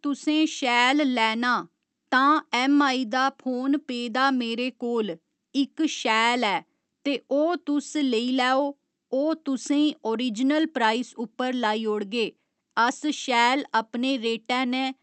तुसें शैल लैना तां ऐम्मआई दा फोन पेदा मेरे कोल इक शैल ऐ ते ओह् तुस लेई लैओ ओह् तुसें ई ओरीजिनल प्राइस उप्पर लाई ओड़गे अस शैल अपने रेटै नै